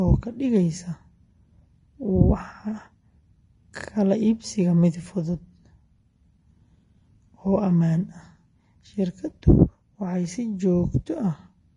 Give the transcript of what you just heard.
oo ka dhigaysa wax kala iibsiga mid fudud oo ammaan ah. Shirkaddu waxay si joogto ah